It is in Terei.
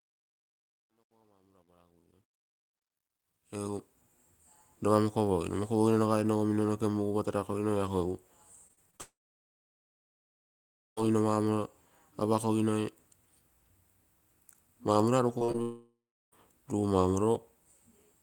nno kuago maumolo aparaguio. Egu iopa mokopogino. Mokopogino nagai unogonogo minno noke mugupa tanakogini rogogino maumorilo apakoginoi, maumoro arukoginpigu ruu maumolo